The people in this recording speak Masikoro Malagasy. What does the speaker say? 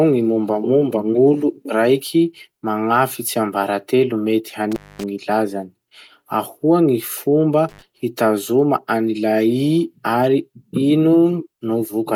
gny mombamomba gn'olo raiky magnafy tsiambaratelo mety hanimba gny lazany. Ahoa gny fomba hitazoma an'ilay ii ary ino no vokay?